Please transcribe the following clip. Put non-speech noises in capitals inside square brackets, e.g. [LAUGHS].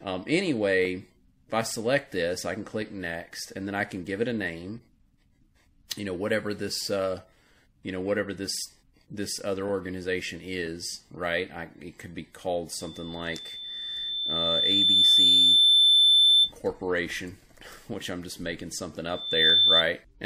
Um, anyway, if I select this, I can click next and then I can give it a name. You know, whatever this uh, you know whatever this this other organization is, right? I, it could be called something like uh, ABC Corporation, [LAUGHS] which I'm just making something up there, right?